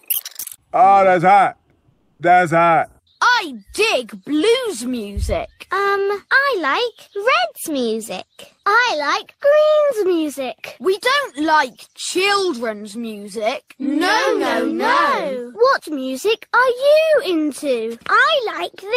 Oh, that's hot. That's hot. I dig blues music. Um, I like red's music. I like green's music. We don't like children's music. No, no, no. What music are you into? I like